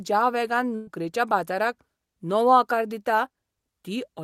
ज्या वेगान नोकरेच्या बाजाराक नवो आकार दिता, ती